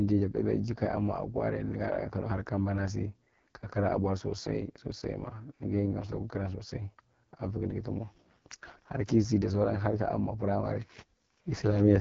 nigu jaju kaamwa agora nigi aran kadaku har kumbanasi ka kiran abwa sosai sosaima nigiye yingaadi gamsudae kur kiran sosai avigi nigi tumwa har kisi da sauran har kaamwa primary